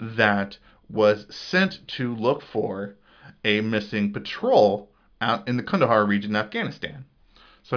that was sent to look for a missing patrol out in the Kandahar region in Afghanistan. So